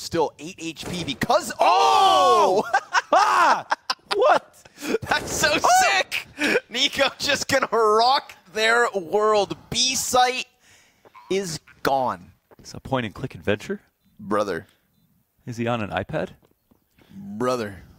still 8 HP because... Oh! oh! Ah! What? That's so oh! sick! NiKo just going to rock their world. B-Site is gone. It's a point-and-click adventure? Brother. Is he on an iPad? Brother.